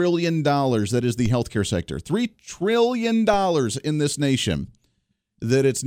trillion, that is the healthcare sector, $3 trillion in this nation, that it's